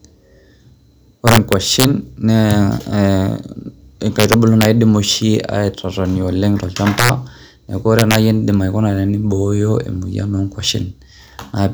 Ore inkuashen na inkaitubulu naidim oshi atotoni oleng tolchamba, niaku ore naji eningo peyie imboyo, emoyian o ngwashen na